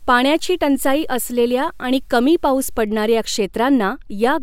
पाण्याची टंचाई असलेल्या आणि कमी पाऊस पडणाऱ्या क्षेत्रां्ना या